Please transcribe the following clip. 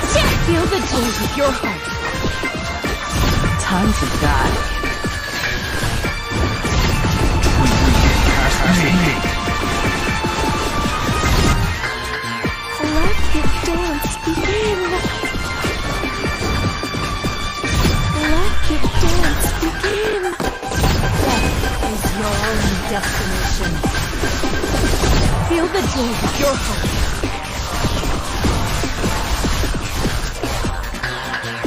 Good things with your heart. Time to die. Dream past me. Let the dance begin. Let the dance begin. Death is your only destination. Feel the joy of your heart.